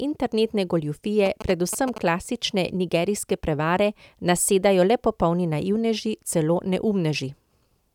internetne goljufije, predvsem klasične nigerijske prevare, nasedajo le popolni naivneži, celo neumneži.